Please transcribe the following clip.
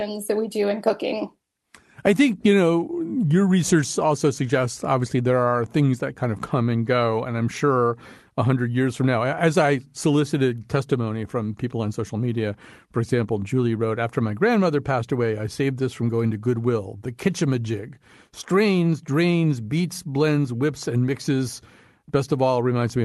that we do in cooking I think, you know, your research also suggests obviously there are things that kind of come and go, and I'm sure a 100 years from now, as I solicited testimony from people on social media, for example, Julie wrote, After my grandmother passed away, I saved this from going to Goodwill, the kitchamajig, strains, drains, beats, blends, whips, and mixes Best of all, reminds me